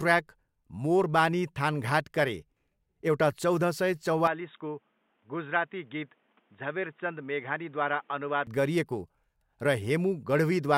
track 'मोर बानी थानघाट करे' एउटा चौध सय चौँवालिसको गुजराती गीत झवेरचन्द मेघानीद्वारा अनुवाद गरिएको र हेमु गढवीद्वारा